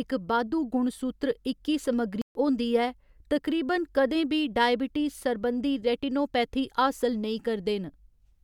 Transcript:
इक बाद्धू गुणसूत्र इक्की समग्गरी होंदी ऐ, तकरीबन कदें बी डायब्टीज सरबंधी रेटिनोपैथी हासल नेईं करदे न।